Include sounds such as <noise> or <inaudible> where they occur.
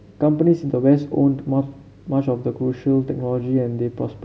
companies in the west owned <unintelligible> much of the crucial technology and they prospered